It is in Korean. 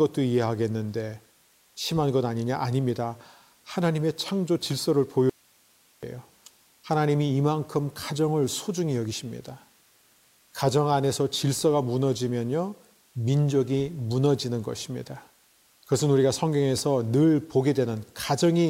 것도 이해하겠는데 심한 것 아니냐? 아닙니다. 하나님의 창조 질서를 보여주는 대목이에요. 하나님이 이만큼 가정을 소중히 여기십니다. 가정 안에서 질서가 무너지면요, 민족이 무너지는 것입니다. 그것은 우리가 성경에서 늘 보게 되는 가정이